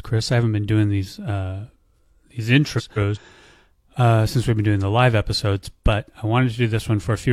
Chris. I haven't been doing these uh, these intros uh, since we've been doing the live episodes, but I wanted to do this one for a few